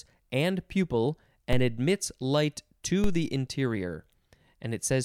and pupil and admits light to the interior. And it says